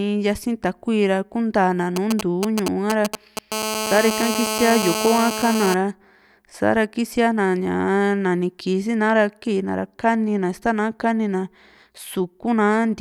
in yasi´n takui ra kunta na nùù ntuu ñu´u kara sa´ra ika kisia yokoa kana ra sa´ra kisiana ñaa na ni kisina´a ra ki ´i na ra kanina istana kanina su´kun na